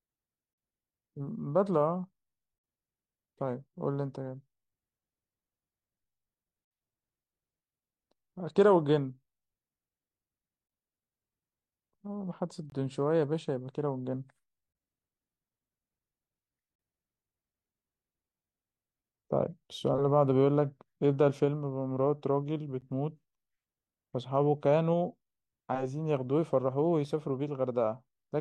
بدلة آه. طيب قول لي أنت كده كيرة والجن آه، محادثة دون شوية يا باشا يبقى كيرة والجن طيب السؤال اللي بعده بيقول لك يبدأ الفيلم بمرات راجل بتموت وأصحابه كانوا عايزين ياخدوه يفرحوه ويسافروا بيه الغردقة